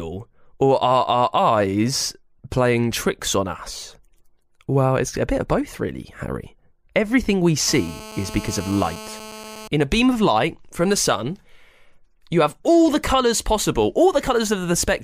real or are our eyes playing tricks on us? Well, it's a bit of both, really, Harry. Everything we see is because of light. In a beam of light from the sun, you have all the colours possible. All the colours of the spectrum